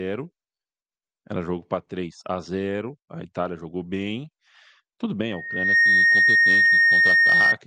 0 era jogo para 3 a 0 a Itália jogou bem. Tudo bem, a Ucrânia é muito competente nos contra-ataques,